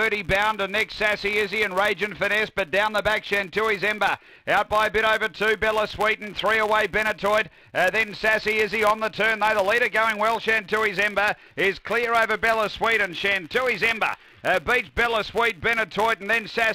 Birdie Bound and next Sassy Izzy and Raging Finesse. But down the back, Shantui's Ember. Out by a bit over two, Bella Sweet and three away Benetoit. Uh, then Sassy Izzy on the turn though. The leader going well, Shantui's Ember is clear over Bella Sweet and Shantui's Ember. Uh, beats Bella Sweet, Benetoit, and then Sassy